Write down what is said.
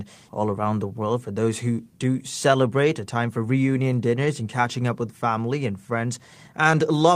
all around the world. For those who do celebrate, a time for reunion dinners and catching up with family and friends and loved